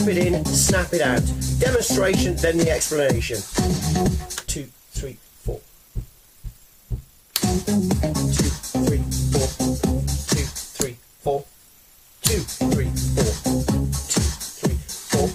It In, Snap It Out. Demonstration, then the explanation. Two, three, four. Two, three, four. Two, three, four. Two, three, four.